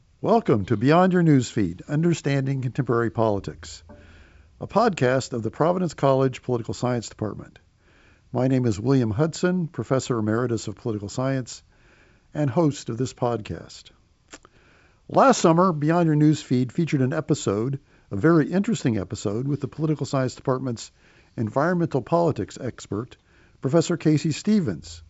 Welcome to Beyond Your Newsfeed Understanding Contemporary Politics, a podcast of the Providence College Political Science Department. My name is William Hudson, Professor Emeritus of Political Science and host of this podcast. Last summer, Beyond Your Newsfeed featured an episode, a very interesting episode, with the Political Science Department's environmental politics expert, Professor Casey Stevens.